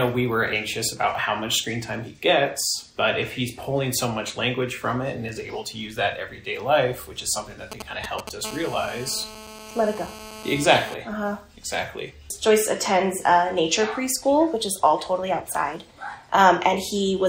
we were anxious about how much screen time he gets, but if he's pulling so much language from it and is able to use that everyday life, which is something that they kind of helped us realize, let it go. Exactly. Uh huh. Exactly. Joyce attends a uh, nature preschool, which is all totally outside. Um, and he was